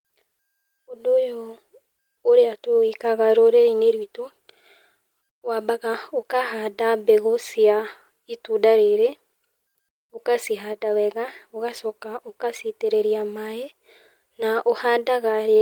Ũndũ ũyũ ũrĩa tũwĩkaga rũrĩrĩ-inĩ rwitũ, wambaga ũkahanda mbegũ cia itunda rĩrĩ, ũkacihanda wega ũgacoka ũkacitĩrĩria maaĩ, na ũhandaga